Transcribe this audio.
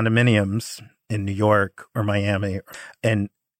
condominiums in New York or Miami and